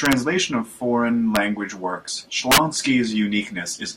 translation of foreign-language works, Shlonsky's uniqueness is